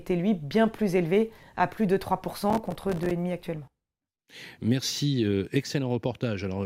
était lui bien plus élevé, à plus de 3% contre 2,5 actuellement. Merci, euh, excellent reportage. Alors